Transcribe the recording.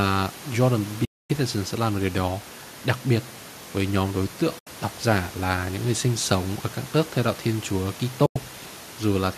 và Jordan Peterson sẽ làm được điều đó đặc biệt với nhóm đối tượng độc giả là những người sinh sống ở các nước theo đạo Thiên Chúa Kitô, dù là